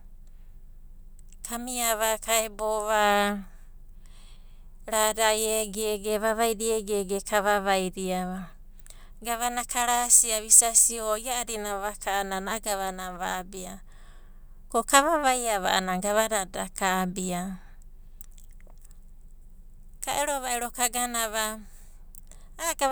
Kamiava, kaebova, rada egege, vavaida egege kavavaidia va. Gavana karasia isa sia o ia'adina vaka a'anana a'a gavana va'abia, ko kavavaiava a'ana gavadada da ka'abiva. Ka ero va'iro kaganava a'a